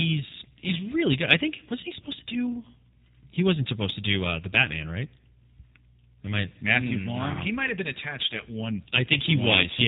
he's he's really good. I think wasn't he supposed to do? He wasn't supposed to do uh, the Batman, right? Am I Matthew mm, Vaughn? He might have been attached at one. I think he was. Yeah,